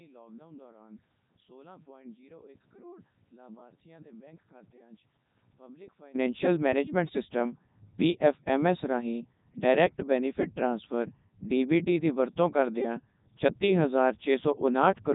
lockdown ਦੌਰਾਨ ਸੋਲਾਂ point zero ਇੱਕ ਕਰੋੜ ਲਾਭਾਰਥੀਆਂ ਦੇ ਬੈਂਕ ਖਾਤਿਆਂ 'ਚ public financial management system PFMS ਰਾਹੀਂ ਡਾਇਰੈਕਟ ਬੈਨੇਫ਼ਿਟ ਟ੍ਰਾਂਸਫ਼ਰ ਡੀਬੀਟੀ ਦੀ ਵਰਤੋਂ ਕਰਦਿਆਂ ਛੱਤੀ ਹਜਾਰ ਛੇ ਸੌ ਉਨਾਹਠ